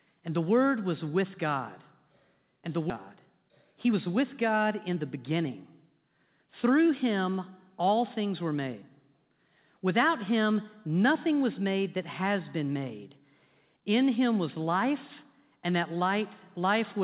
and the Word was with God, and the Word God. He was with God in the beginning. Through him, all things were made. Without him, nothing was made that has been made. In him was life, and that light, life